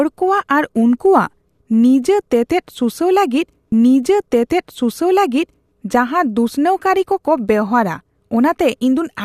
ᱠᱚᱣᱟᱜ ᱟᱨ ᱩᱝᱠᱩᱣᱟᱜ ᱱᱤᱡᱟᱹ ᱛᱮᱛᱮᱫ ᱥᱩᱥᱟᱹᱣ ᱞᱟᱹᱜᱤᱫ ᱡᱟᱦᱟ ᱫᱩᱥᱱᱟᱹᱣ ᱠᱟᱹᱨᱤ ᱠᱚᱠᱚ ᱵᱮᱵᱚᱦᱟᱨᱼᱟ ᱚᱱᱟᱛᱮ ᱤᱧ ᱫᱚᱧ